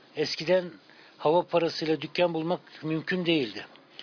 eskiden hava parasıyla dükkan bulmak mümkün değildi.